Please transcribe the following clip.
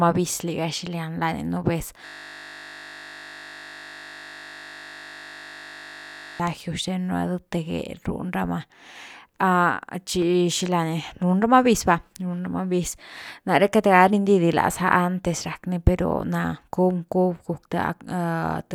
rama viz liga nú vez presajio xthe rama dëthe gelrun rama, tchi xila ni run rama vis va-run rama vis nare queity ga rindi di laza rack ni antes pero ná cubi-cubi guck